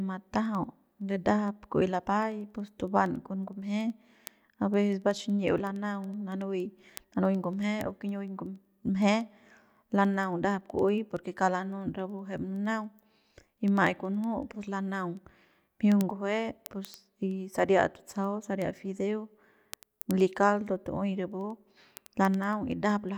matajau de ndajap ku'uey lapay pus tuban con ngumje aveces va xiñi'iu lanaung nanuy ngumje o kiñiuy ngumje lanaung ndajap ku'uey porque kauk lanun rapu jay mununaung y ma'ay kunju pus lanaung mjiung ngjuepus saria tutsajau saria fideo li caldo tu'uey rapu lanaung y ndajap